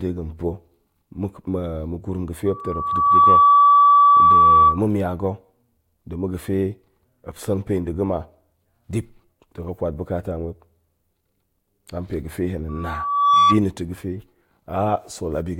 de ga̱ pa̱ muk ma̱ gurum ga̱ fe muop terep duk nda̱ ga̱, nda̱ ma̱ mia ga̱, nda̱ ma̱ ga̱ fe muop seng pe nda̱ ga̱ ma, dip tong ga̱ kwat bukata muop, an pe ga̱ fe hen-hen na bi na̱ toh ga̱ fe sool a bi